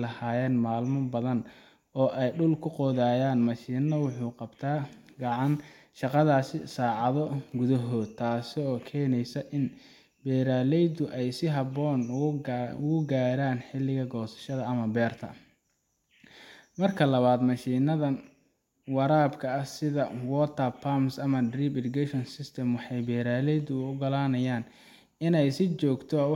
lahaayeen maalmo badan oo ay dhul ku qodayaan, mashiinku wuxuu qabtaa shaqadaas saacado gudahood. Taasoo keenta in beeraleydu ay si habboon u gaaraan xilliga goosashada ama beerta. Marka labaad, mashiinnada waraabka sida water pumps ama drip irrigation systems waxay beeraleyda u oggolaanayaan inay si joogto ah oo